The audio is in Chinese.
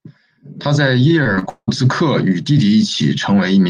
他在伊尔库茨克与弟弟一起成为一